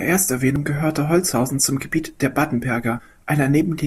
Ersterwähnung gehörte Holzhausen zum Gebiet der Battenberger, einer Nebenlinie